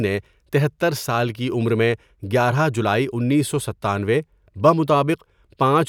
نےتہتر سال کی عمرمیں گیارہ جولائی انیس سو ستانوے بمطابق پانچ